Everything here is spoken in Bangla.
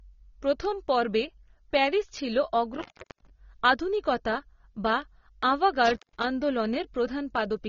প্রথম পর্বে প্যারিস ছিল অগ্রসর, আধুনিকতা বা আভাঁগার্দ, আন্দোলনের প্রধান পাদপীঠ